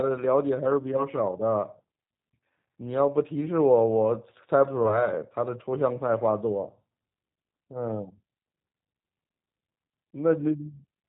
的了解还是比较少的。你要不提示我，我猜不出来他的抽象派画作。嗯，那那